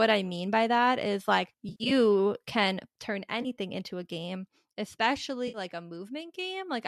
what I mean by that is like you can turn anything into a game, especially like a movement game. Like